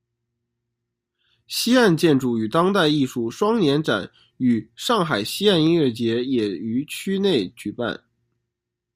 西岸建筑与当代艺术双年展与上海西岸音乐节也于区内举办。